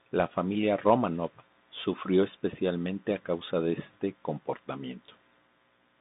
La familia Románov sufrió especialmente a causa de este comportamiento.